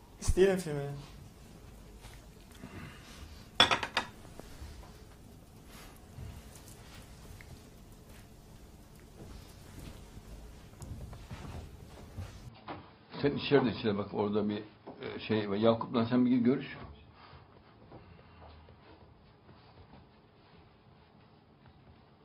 İsteyelim filmi. Sen içeride içine bak orada bir e, şey var. Yakup'la sen bir görüş.